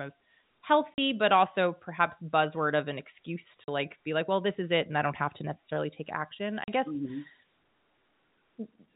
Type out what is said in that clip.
of healthy but also perhaps buzzword of an excuse to like be like well this is it and i don't have to necessarily take action i guess mm-hmm